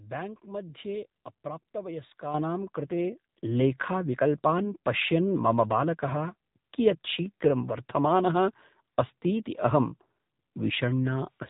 ब्याङ्क्मध्ये अप्राप्तवयस्कानां कृते लेखाविकल्पान् पश्यन् मम बालकः कियत् शीघ्रं वर्धमानः अस्तीति अहं विषण्णा